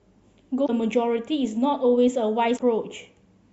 going the majority is not always a wise approach